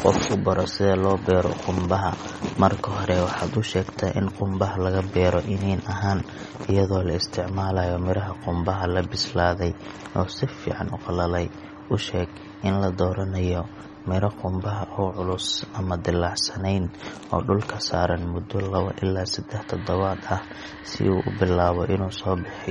qof u baro sida loo beero qumbaha, marka hore waxaad u sheegtaa in qumbaha laga beero iniin ahaan, iyadoo la isticmaalayo miraha qumbaha la bislaaday oo si fiican u qalalay. U sheeg in la dooranayo miro qumbaha ah oo culus, aan dillaacsanayn, oo dhulka saaran muddo lawo ilaa seddex toddobaad ah si uu u bilaabo inuu soo bixiyo